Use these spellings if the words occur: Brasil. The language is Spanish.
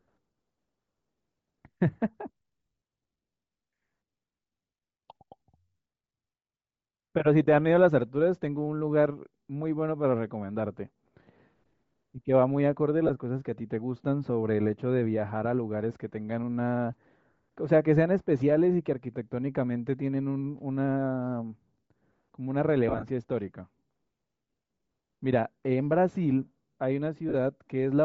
Pero si te da miedo las alturas, tengo un lugar muy bueno para recomendarte. Y que va muy acorde a las cosas que a ti te gustan sobre el hecho de viajar a lugares que tengan una, o sea, que sean especiales y que arquitectónicamente tienen un- una, como una relevancia histórica. Mira, en Brasil hay una ciudad que es la